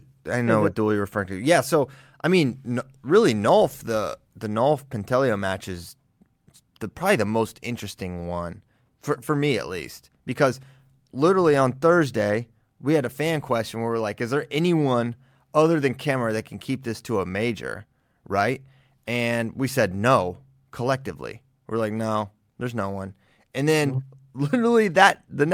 I know what Dooley you're referring to. Yeah, so I mean, really, Nolf the the Nolf Pantaleo match is the probably the most interesting one for for me at least because literally on Thursday we had a fan question where we're like, is there anyone other than Kemerer that can keep this to a major, right? And we said no collectively. We're like, no, there's no one. And then mm-hmm. literally that the